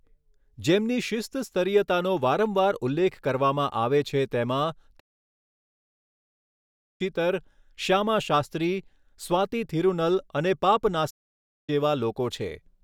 જેમની શિસ્ત સ્તરીયતાનો વારંવાર ઉલ્લેખ કરવામાં આવે છે તેમાં દીક્ષિતર, શ્યામા શાસ્ત્રી, સ્વાતિ થિરુનલ અને પાપનાસમ જેવા લોકો છે